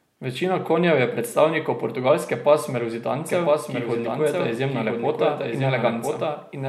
Večina konjev je predstavnikov portugalske pasme luzitancev, ki jih odlikujeta izjemna lepota in eleganca.